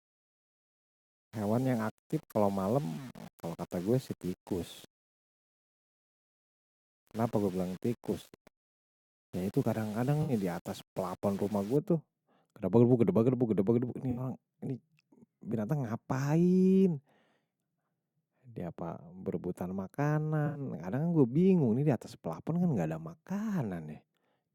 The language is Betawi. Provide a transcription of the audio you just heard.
Hewan yang aktif kalau malam kalau kata gue sih tikus, kenapa gue bilang tikus ya itu kadang-kadang nih di atas pelapon rumah gue tuh kedebag kedebug, nih binatang ngapain apa berebutan makanan kadang ini gue bingung nih itu di atas pelapon nggak ada makanan nih.